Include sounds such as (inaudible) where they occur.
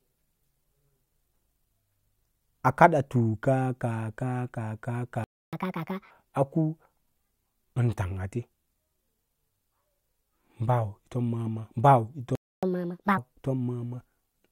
(unintelligible) kaaka, kaaka, kaaka, kaaka, a kuu ən tang ate, ɓau tom maa maa, ɓau tom maa mag ɓau tom maa maa